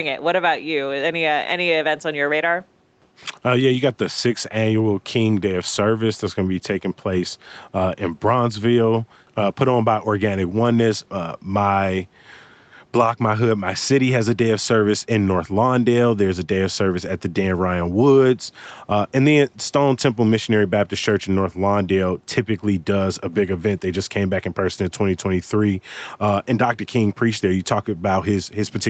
it. What about you? Any uh, any events on your radar? Uh, yeah, you got the sixth annual King Day of Service that's going to be taking place uh, in Bronzeville, uh, put on by Organic Oneness. my block my hood. My city has a day of service in North Lawndale. There's a day of service at the Dan Ryan Woods. Uh, and then Stone Temple Missionary Baptist Church in North Lawndale typically does a big event. They just came back in person in 2023. Uh, and Dr. King preached there. You talk about his his particular